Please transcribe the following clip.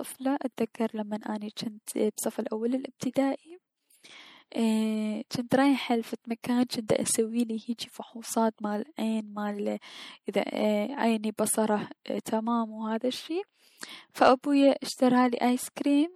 طفلة، اتذكر لمن اني جنت بصف الأول ايي - حنت رايحة لفد مكان جنت دأسويلي هيجي فحوصات العين مال اذا عيني بصره اي تمام و هذا الشي فأبوي اشترالي ايس كريم